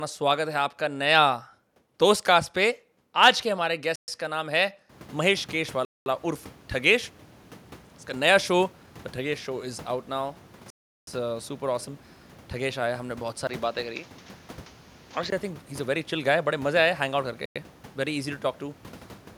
स्वागत है आपका नया दोस्त कास्ट पे आज के हमारे गेस्ट का नाम है महेश केशवाला उर्फ ठगेश इसका नया शो तो the Thagesh show is out now it's super awesome Thagesh आया हमने बहुत सारी बातें करी honestly I think he a very chill guy बड़े मज़े आए हैंग आउट करके very easy to talk to